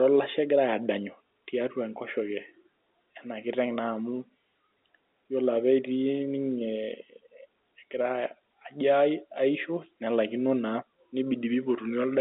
olashe egirai aadanyu tiatua enkoshoke ena kiteng' naa amu yiolo apa egira ajo aisho nelaikino naa nibidi pee ipotuni